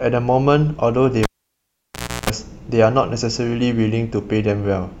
at the moment although they workers they are not necessarily willing to pay them well